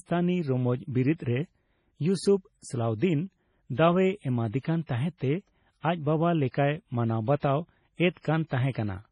ᱯᱟᱠᱤᱥᱛᱟᱱᱤ ᱨᱚᱢᱚᱡᱽ ᱵᱤᱨᱤᱛ ᱨᱮ ᱤᱭᱩᱥᱩᱯᱷ ᱥᱟᱞᱟᱦᱫᱤᱱ ᱫᱟᱣᱮ ᱮᱢᱟ ᱫᱤᱠᱟᱱ ᱛᱟᱦᱮᱱ ᱛᱮ ᱟᱡ ᱵᱟᱵᱟ ᱞᱮᱠᱟᱭ ᱢᱟᱱᱟᱣ ᱵᱟᱛᱟᱣ ᱮᱫ᱾ᱠᱟᱱ ᱛᱟᱦᱮ ᱠᱟᱱᱟ।